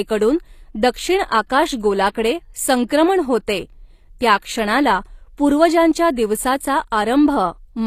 उत्तरेकडून दक्षिण आकाशगोलाकडे संक्रमण होते त्या क्षणाला पूर्वजांच्या दिवसाचा आरंभ